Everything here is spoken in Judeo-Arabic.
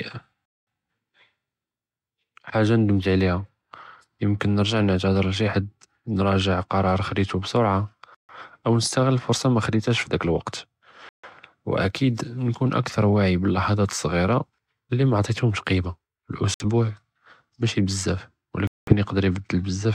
חַאגַ'ה נְדִמְת עְלִיהַא، יִמְכֶּן נְרְגַּע נְעְתַדֶר לִשִי חַד، נְרַאגַע קְרַאר חְדִיתו בִּסֻרְעַה، אוּ נְסְתַעְ׳ל פֻרְצַה מַא חְדִיתְיהַאש פְדַּאק לְוַקְת، וְאַקִּיד נְכוּן אַכְּתַר וְעִיַה בִּלְחַטַ׳את צְ׳׳עִירַה לִמַעְטִיתְהֻםְש קִימַה، אסְבּוּע משִי בְּזַאף، וּלַכִּן יְקְדֶּר יְבַּדֶּל בְּזַאף